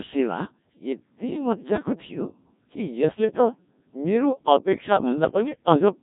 सेवा यति मज्जाको थियो कि यसले त मेरो अपेक्षाभन्दा पनि अझ